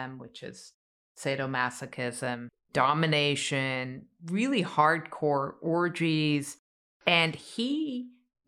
which is sadomasochism, domination, really hardcore orgies. And he